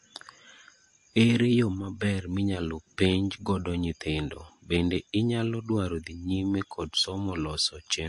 Ere yoo maber minyalo penj godo nyithindo, bende inyalo dwaro dhi nyime kod somo loso